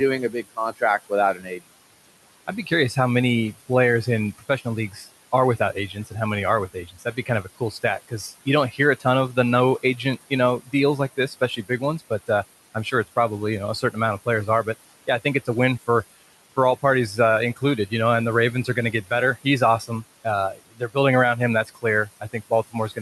doing a big contract without an agent. I'd be curious how many players in professional leagues are without agents and how many are with agents. That'd be kind of a cool stat because you don't hear a ton of the no agent, you know, deals like this, especially big ones. But uh, I'm sure it's probably you know a certain amount of players are. But yeah, I think it's a win for for all parties uh, included, you know, and the Ravens are going to get better. He's awesome. Uh, they're building around him. That's clear. I think Baltimore's going to be a